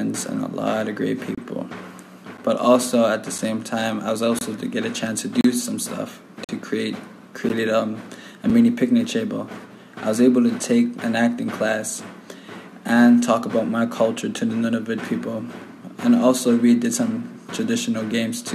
friends and a lot of great people. But also at the same time, I was also to get a chance to do some stuff to create created um, a mini picnic table. I was able to take an acting class and talk about my culture to the Nunavut people. And also, we did some traditional games